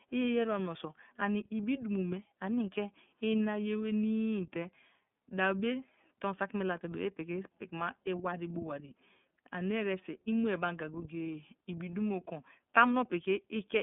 i yeriba munoso ani ibi dumo me ane inke ina ye wenii te. Aabobe tori saki me late be ipiki pikima iwari bo bari anie eresi i mue be anga goye goye ibi dumo kon tamuno piki i kie